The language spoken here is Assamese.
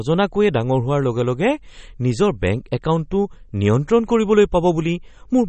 নজনাকৈয়ে ডাঙৰ হোৱাৰ লগেলগে নিজৰ বেংক একাউণ্টটো নিয়ন্ত্ৰণ কৰিবলৈ পাব বুলি মোৰ